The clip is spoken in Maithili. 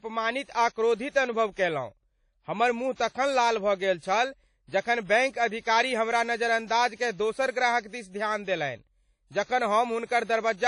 अपमानित आ क्रोधित अनुभव कयलहुँ, हमर मुँह तखन लाल भऽ गेल छल जखन बैंक अधिकारी हमरा नजरअंदाज कय दोसर ग्राहक दिस ध्यान देलनि जखन हम हुनकर दरबज्जा